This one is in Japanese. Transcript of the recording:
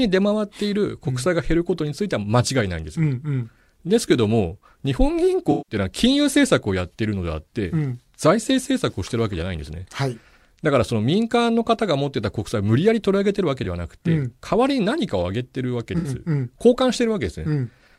に出回っている国債が減ることについては間違いないんですよ。うんうんですけども日本銀行いうのは金融政策をやっているのであって、うん、財政政策をしてるわけじゃないんですね、はい、だからその民間の方が持ってた国債を無理やり取り上げてるわけではなくて、うん、代わりに何かを上げてるわけです、うんうん、交換してるわけですね、うん、